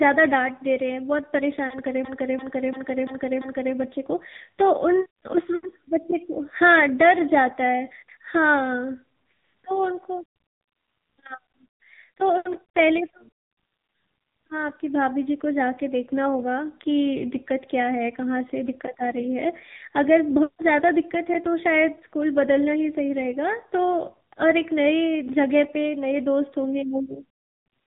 ज्यादा डांट दे रहे हैं बहुत परेशान कर रहे हैं बच्चे को तो उन उस वक्त बच्चे को हाँ डर जाता है हाँ तो उनको हाँ, तो उन- पहले तो हाँ आपकी भाभी जी को जाके देखना होगा कि दिक्कत क्या है कहाँ से दिक्कत आ रही है अगर बहुत ज़्यादा दिक्कत है तो शायद स्कूल बदलना ही सही रहेगा तो और एक नई जगह पे नए दोस्त होंगे